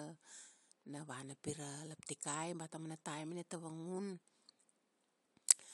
na vana pira laptikai, ba taumana taim ina tavangun,